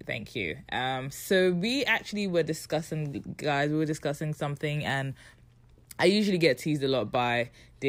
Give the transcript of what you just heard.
Thank you. Um, so we actually were discussing, guys, we were discussing something, and I usually get teased a lot by